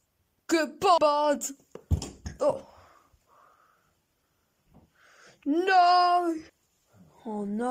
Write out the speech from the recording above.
Goodbye, bud. Oh. No. Oh,